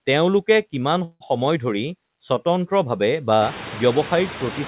তেওঁলোকে কিমান সময় ধৰি স্বতন্ত্ৰভাৱে বা ব্যৱসায়িক